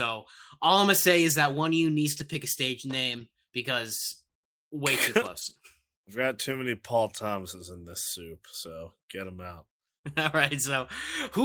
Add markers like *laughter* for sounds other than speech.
So all I'm gonna say is that one of you needs to pick a stage name because way too *laughs* close. We've got too many Paul Thomases in this soup, so get them out. *laughs* All right, so who